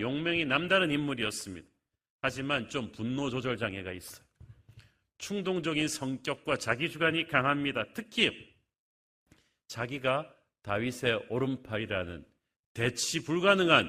용맹이 남다른 인물이었습니다. 하지만 좀 분노 조절 장애가 있어요. 충동적인 성격과 자기주관이 강합니다. 특히 자기가 다윗의 오른팔이라는 대치 불가능한